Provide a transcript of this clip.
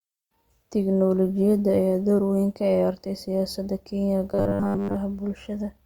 Tignoolajiyada ayaa door weyn ka ciyaartay siyaasadda Kenya, gaar ahaan baraha bulshada.